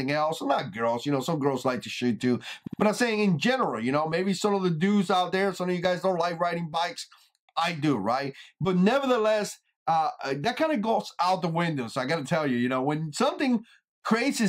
else. Not girls, you know, some girls like to shoot too. But I'm saying in general, you know, maybe some of the dudes out there, some of you guys don't like riding bikes. I do, right? But nevertheless, uh, uh, that kind of goes out the window. So I got to tell you, you know, when something crazy is